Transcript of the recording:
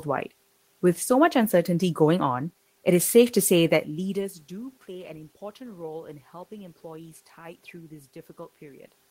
worldwide. With so much uncertainty going on, it is safe to say that leaders do play an important role in helping employees tide through this difficult period.